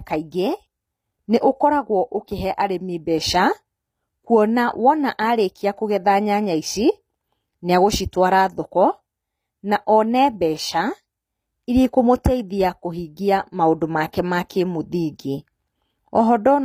kaingĩ nĩ ũkoragwo ũkĩhe arĩmi mbeca, kuona wona arĩkia kũgetha nyanya ici nĩ agũcitwara thoko, na one mbeca iria ikũmũteithia kũhingia maũndũ make ma kĩmũthingi. Oho ndona